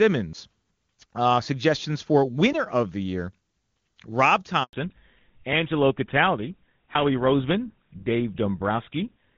Simmons. Uh, suggestions for winner of the year, Rob Thomson, Angelo Cataldi, Howie Roseman, Dave Dombrowski,